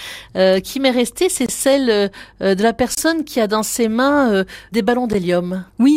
euh, qui m'est restée, c'est celle de la personne qui a dans ses mains des ballons d'hélium. Oui,